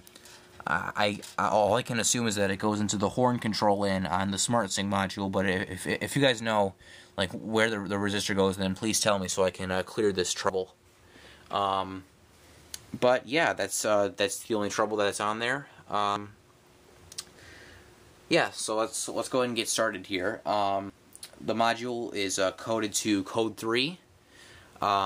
I, I, all I can assume is that it goes into the horn control in on the SmartSync module. But if if you guys know like where the, the resistor goes, then please tell me so I can uh, clear this trouble. Um, but yeah, that's uh, that's the only trouble that's on there. Um, yeah, so let's let's go ahead and get started here. Um, the module is uh, coded to code three,